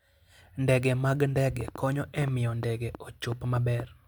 Ndege mag ndege konyo e miyo ndege ochop maber.